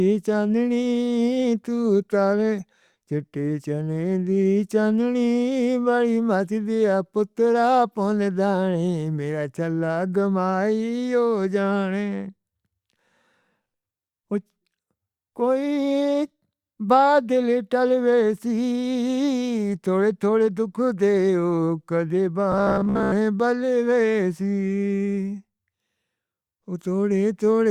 چاندنی تُو تلے چٹّے چنے دی چاندنی بڑے ماتھے دا پُترّا پونڈیاں میرا چھلّہ گنوایو جانے۔ کوئی بادل ٹلویسی تھوڑے تھوڑے دکھ